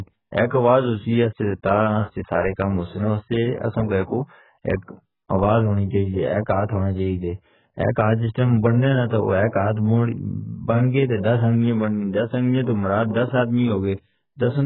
ایک آواز ہونی جائے ایک ہاتھ ہونی جائے دے ایک ہاتھ جس ٹیم بندے ہیں تو وہ ایک ہاتھ بن گئے دے دس ہنگیں بن گئے دس ہنگیں تو مراد دس آدمی ہو گئے دس ہنگیں